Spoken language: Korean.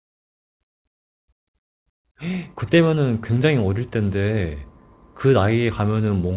그때면은 굉장히 어릴 때인데, 그 나이에 가면은